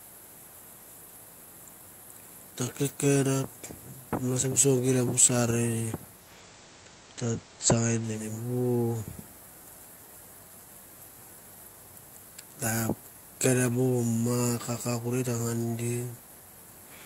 to kekende sons sin simber sarere tsanga ade.